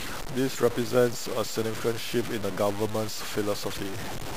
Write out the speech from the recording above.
this represents A significant shift in the government's philosophy